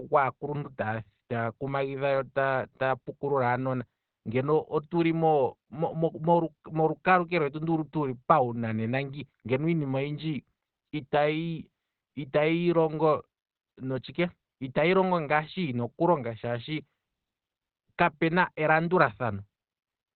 gwaakuluntu taa kumagidha yo taa pukulula aanona, ngeno otuli mo- mo- molukalwa ike lwetu ndoka tuli pawu nanena ngi, ngeno iinima oyindji itayi longo notshike, itayi longo ngaashi yina okulonga, shaashi kapuna elandulathano,